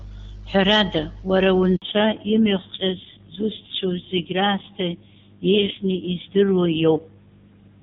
Ҳәарада, уара Унцәа имҩахҟьаз зусҭцәоу зегь раасҭа иеиӷьны издыруа иоуп.